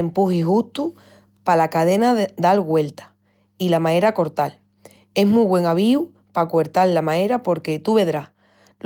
empuxi justu pala cadena dal güeltas i la maera cortal. Es mu güen avíu pa cuertal la maera porque, tú vedrás,